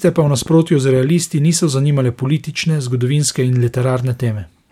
pa v nasprotju z realisti niso zanimale politične, zgodovinske in literarne teme.